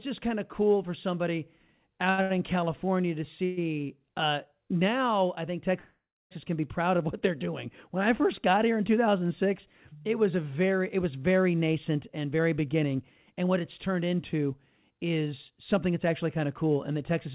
just kind of cool for somebody out in California to see. Uh, now I think Texas can be proud of what they're doing. When I first got here in 2006, it was a very it was very nascent and very beginning, and what it's turned into is something that's actually kind of cool and that Texas